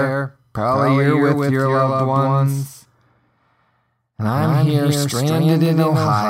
there. Probably you're with your loved ones and I'm here stranded in